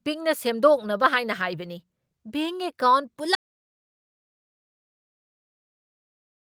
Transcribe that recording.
ꯄꯤꯛꯅ ꯁꯦꯝꯗꯣꯛꯅꯕ ꯍꯥꯏꯅ ꯍꯥꯏꯕꯅꯤ, ꯕꯦꯡꯛ ꯑꯦꯀꯥꯎꯟꯠ ꯄꯨꯜꯂꯞ